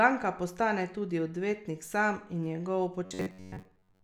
Uganka postane tudi odvetnik sam in njegovo početje.